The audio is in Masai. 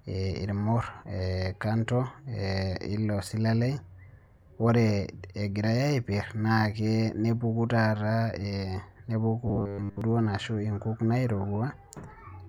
eilmur kanto eilo silalei. ore egirae aipiir naa ke, nepuku taata, nepuku inkuruon ashu inkuk naairowua,